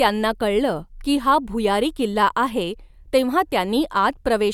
त्यांना कळलं की हा भुयारी किल्ला आहे, तेव्हा त्यांनी आत प्रवेश